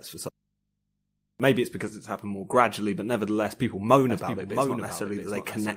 for so maybe it's because it's happened more gradually, but nevertheless, people moan about it. But it's not necessarily that they connect that